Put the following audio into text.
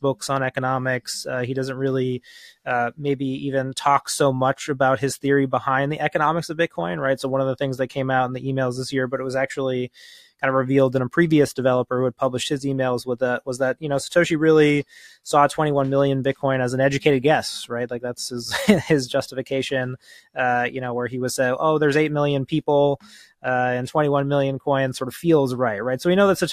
on economics uh, he doesn't really uh, maybe even talk so much about his theory behind the economics of bitcoin right so one of the things that came out in the emails this year but it was actually kind of revealed in a previous developer who had published his emails with that was that you know Satoshi really saw 21 million Bitcoin as an educated guess, right? Like that's his his justification. Uh, you know, where he was say, oh, there's eight million people. Uh, and 21 million coins sort of feels right, right? So we know that